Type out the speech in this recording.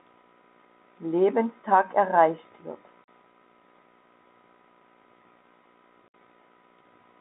Lebenstag erreicht wird.